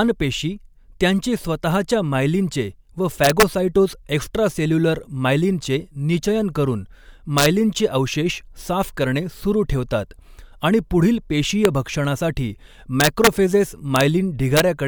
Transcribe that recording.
पेशी त्यांचे स्वतःच्या मायलिनचे व फॅगोसाइटोज एक्स्ट्रासेल्युलर मायलिनचे निचयन करून मायलिनचे अवशेष साफ करणे सुरू ठेवतात आणि पुढील पेशीय भक्षणासाठी मॅक्रोफेजेस, मायलिन ढिगाऱ्याकडे